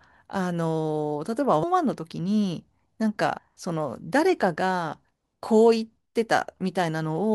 あのー例えばオンワンの時に、なんか、その、誰かが、こう言ってたみたいなの